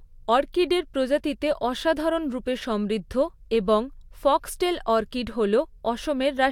অর্কিডের প্রজাতিতে অসাধারণরূপে সমৃদ্ধ এবং ফক্সটেল অর্কিড হল অসমের